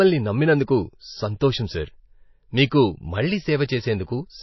మమ్మల్ని నమ్మినందుకు సంతోషం సార్. మీకు మళ్ళీ సేవ చేసేందుకు